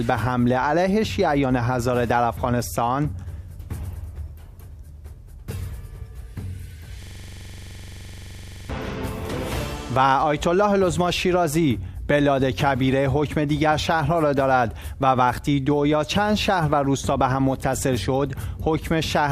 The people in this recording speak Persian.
به حمله علیه شیعیان هزاره در افغانستان و آیت الله لزما شیرازی بلاد کبیره حکم دیگر شهرها را دارد و وقتی دو یا چند شهر و روستا به هم متصل شد حکم شهر